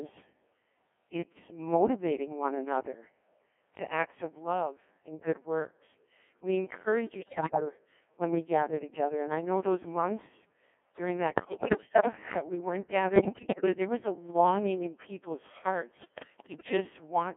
it's motivating one another to acts of love and good works. We encourage each other when we gather together. And I know those months during that COVID stuff that we weren't gathering together, there was a longing in people's hearts to just want